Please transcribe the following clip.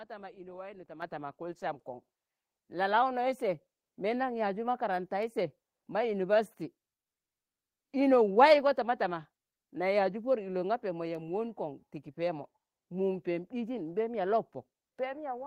tama, lno wainu tama tama, kul sam kon la launoi se meendan ya̱azu makarantei se, ma unibasti, ino waigo tama tama na yaazu poduk ɗilo nga peemo yamb won kon ti ki peemo, mum peem ɗiizin peem yaa lop pok, peem yaa waam